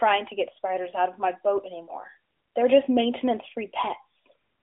trying to get spiders out of my boat anymore, they're just maintenance-free pets.